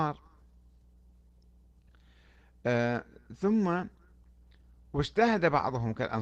آه ثم واجتهد بعضهم